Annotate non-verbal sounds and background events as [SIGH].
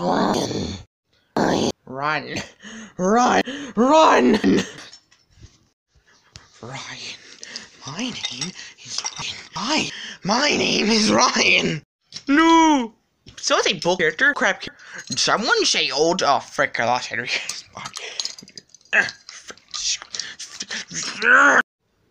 Ryan. Run, run, run! Ryan, my name is Ryan. My name is Ryan. No! So it's say bullcrap character? Someone say old. Oh, frick, I lost Henry. [LAUGHS]